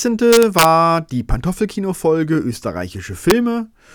war die Pantoffelkino-Folge österreichische Filme.